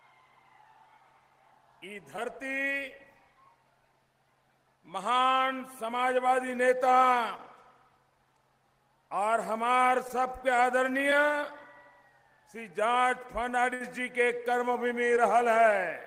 ई धरती महान समाजवादी नेता और हमार सबके आदरणीय श्री जॉर्ज फर्नांडिस जी के कर्मभूमि रहल है